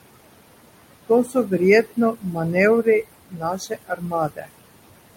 To so verjetno manevri naše armade.